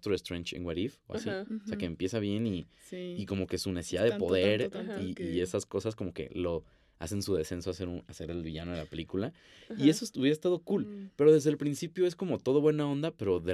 Strange en What If o así. O sea, que empieza bien y, como que su necesidad de poder y, esas cosas como que lo hacen su descenso a ser, un, hacer el villano de la película. Y eso hubiera estado cool. Mm. Pero desde el principio es como todo buena onda, pero de